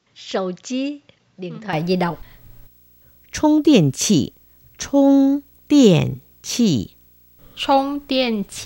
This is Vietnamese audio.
手机 điện ừ. thoại di động, 充电器，充电器，充电